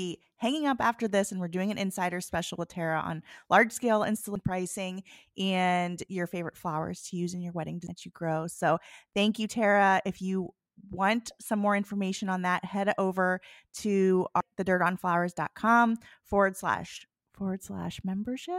be hanging up after this, and we're doing an insider special with Tara on large scale installation pricing and your favorite flowers to use in your wedding that you grow. So, thank you, Tara. If you want some more information on that, head over to our thedirtonflowers.com forward slash forward slash membership.